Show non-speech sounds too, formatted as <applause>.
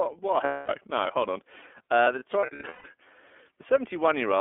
what No, hold on. Uh, the <laughs> the 71 year